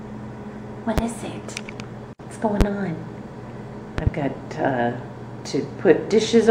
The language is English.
what is it? going on? I've got uh, to put dishes